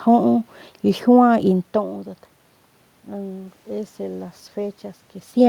ljuu ljiua y ntudat nnn es el de las fechas que siembran.